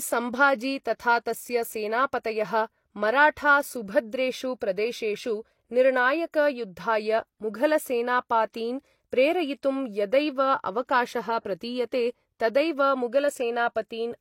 सम्भाजी तथा तस्य सेनापतयः, मराठा सुभद्रेषु प्रदेशेषु निर्णायकयुद्धाय मुघलसेनापातीन् प्रेरयितुं यदैव अवकाशः प्रतीयते, तदैव मुगलसेनापतीन्